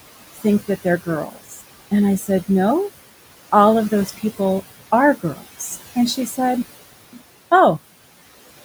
think that they're girls. And I said, No, all of those people are girls. And she said, Oh.